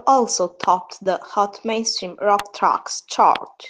also topped the "Hot Mainstream Rock Tracks" chart.